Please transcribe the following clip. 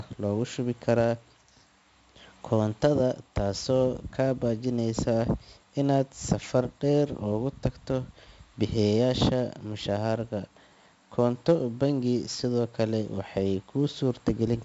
loogu shubi karaa koontada, taasoo kaa baajinaysa inaad safar dheer ugu tagto bixiyeyaasha mushaharka. Koonto bangi sidoo kale waxay kuu suurtagelin